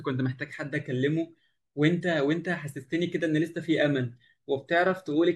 كنت محتاج حد اكلمه وانت وانت حسستني كده ان لسه في امل وبتعرف تقول